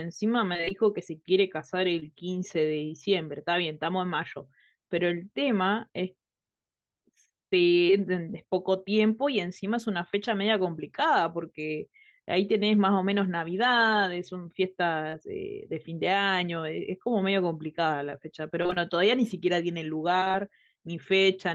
encima me dijo que se quiere casar el 15 de diciembre. Está bien, estamos en mayo. Pero el tema es Sí, en- es poco tiempo y encima es una fecha media complicada porque ahí tenés más o menos Navidades, son fiestas eh, de fin de año, e- es como medio complicada la fecha, pero bueno, todavía ni siquiera tiene lugar, ni fecha,